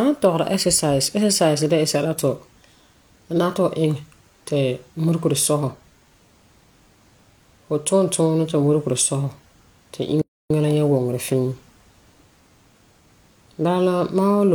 san tɔgera exercise, exercise de la sɛla ti fu nara ti iŋɛ ti muregere sɔ fu. Fu tum tuunɛ ti muregere sɔ fu ti inŋa la nyɛ wuŋerɛ fiin. Bala la mam wan